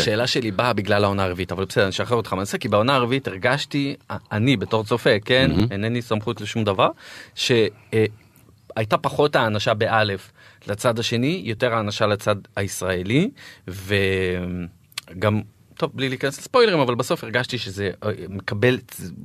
השאלה שלי באה בגלל העונה הרביעית, אבל בסדר, אני אשחרר אותך מהנושא, כי בעונה הרביעית הרגשתי, אני בתור צופה, כן, mm-hmm. אינני סמכות לשום דבר, שהייתה אה, פחות האנשה באלף לצד השני, יותר האנשה לצד הישראלי, וגם טוב, בלי להיכנס לספוילרים, אבל בסוף הרגשתי שזה אה, מקבל,